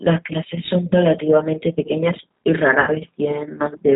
Las clases son relativamente pequeñas, y rara vez tienen más de